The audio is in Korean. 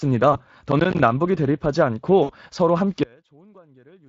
않습니다. 더는 남북이 대립하지 않고 서로 함께 좋은 관계를